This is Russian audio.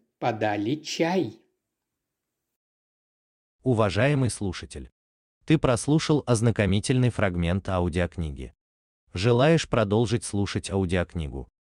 подали чай. Уважаемый слушатель, ты прослушал ознакомительный фрагмент аудиокниги. Желаешь продолжить слушать аудиокнигу?